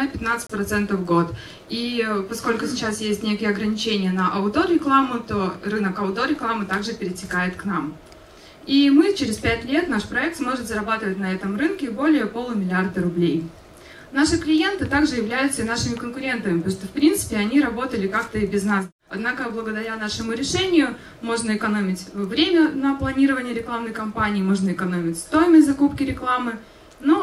15% в год. И э, поскольку сейчас есть некие ограничения на аутдор-рекламу, то рынок аутдор-рекламы также перетекает к нам. И мы через 5 лет, наш проект сможет зарабатывать на этом рынке более полумиллиарда рублей. Наши клиенты также являются нашими конкурентами, потому что, в принципе, они работали как-то и без нас. Однако, благодаря нашему решению, можно экономить время на планирование рекламной кампании, можно экономить стоимость закупки рекламы, ну,